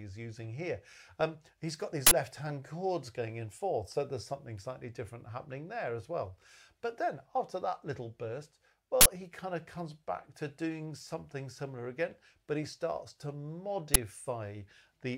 he's using here. Um, he's got these left hand chords going in fourth, so there's something slightly different happening there as well. But then after that little burst, well, he kind of comes back to doing something similar again, but he starts to modify the